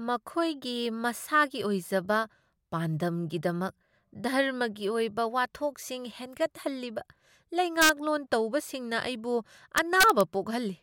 ꯃꯈꯣꯏꯒꯤ ꯃꯁꯥꯒꯤ ꯑꯣꯏꯖꯕ ꯄꯥꯟꯗꯝꯒꯤꯗꯃꯛ ꯙꯔꯃꯒꯤ ꯑꯣꯏꯕ ꯋꯥꯊꯣꯛꯁꯤꯡ ꯍꯦꯟꯒꯠꯍꯜꯂꯤꯕ ꯂꯩꯉꯥꯛꯂꯣꯟ ꯇꯧꯕꯁꯤꯡꯅ ꯑꯩꯕꯨ ꯑꯅꯥꯕ ꯄꯣꯛꯍꯜꯂꯤ ꯫